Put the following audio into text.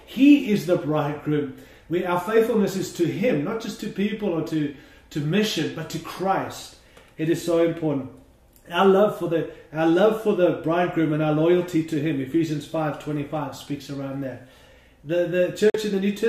He is the bridegroom. We, our faithfulness is to Him, not just to people or to, to mission, but to Christ. It is so important. Our love for the our love for the bridegroom and our loyalty to him, Ephesians 5:25 speaks around that. The, the church in the New